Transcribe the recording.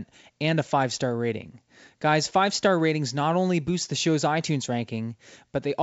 and a five star rating. Guys, five star ratings not only boost the show's iTunes ranking, but they